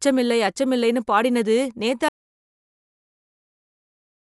அச்சமில்லை அச்சமில்லைன்னு பாடினது நேதாஜின்னு